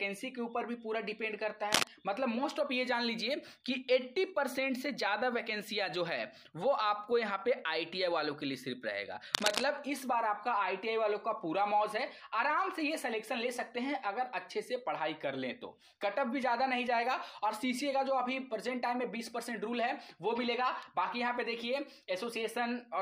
vacancy के ऊपर भी पूरा डिपेंड करता है मतलब मोस्ट ऑफ ये जान लीजिए कि एट्टी परसेंट से ज़्यादा वैकेंसियां जो है वो आपको यहाँ पे आई वालों के लिए सिर्फ रहेगा मतलब इस बार आपका आई वालों का पूरा मौज है आराम से ये सिलेक्शन ले सकते हैं अगर अच्छे से पढ़ाई कर लें तो कटअप भी ज़्यादा नहीं जाएगा और सीसीए का जो अभी प्रेजेंट टाइम में बीस परसेंट रूल है वो मिलेगा रहेगा बाकी यहाँ पे देखिए एसोसिएशन और